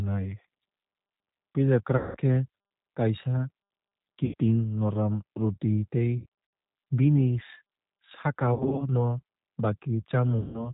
nangnai. Pizza crust khe kaisa kiting norom roti tei bini sakao no baki chamung